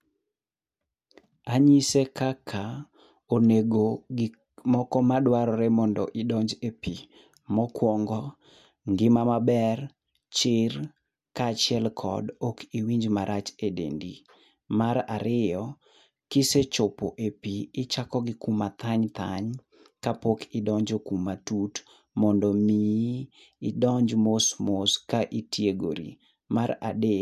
Anyise kaka onego gik moko madwarre mondo idonj epi. Mokuongo, ngima maber, chir, kaachiel kod kok iwinj marach edendi. Mar ariyo, kisechopo e pi, ichako gi kuma thany thany kapok idonjo kuma tut, mondo miyi idonj mos mos ka itiegori. Mar adek,